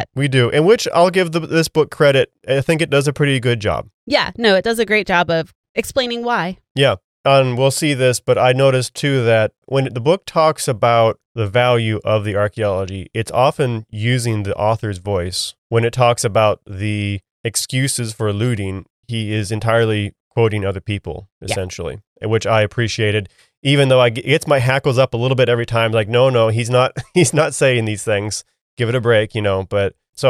We do, in which I'll give the, this book credit. I think it does a pretty good job. Yeah, no, it does a great job of explaining why. Yeah, and we'll see this, but I noticed too that when the book talks about the value of the archaeology, it's often using the author's voice. When it talks about the excuses for looting, he is entirely quoting other people, essentially, yeah. which I appreciated. Even though I gets my hackles up a little bit every time, like no, no, he's not, he's not saying these things give it a break, you know. But so